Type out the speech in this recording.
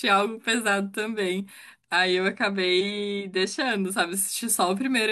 algo pesado também. Aí eu acabei deixando, sabe? Assisti só o primeiro